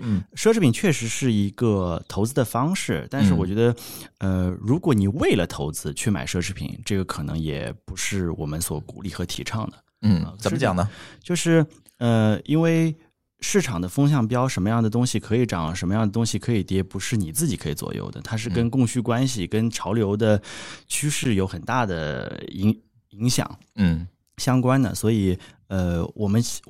奢侈品确实是一个投资的方式，但是我觉得，呃，如果你为了投资去买奢侈品，这个可能也不是我们所鼓励和提倡的。嗯，怎么讲呢？就是呃，因为市场的风向标，什么样的东西可以涨，什么样的东西可以跌，不是你自己可以左右的，它是跟供需关系、跟潮流的趋势有很大的影影响，嗯，相关的。所以呃，我们